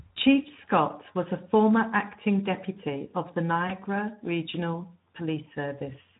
Chief Scott was a former Acting Deputy of the Niagara Regional Police Service.